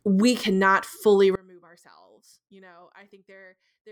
we cannot fully remove ourselves you know i think there there